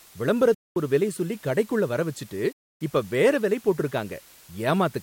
விளம்பரத்துல ஒரு வில சொல்லி கடைக்குள்ள வர வச்சுட்டு இப்ப வேற விலை போட்டிருக்காங்க. ஏமாத்துக்காரங்க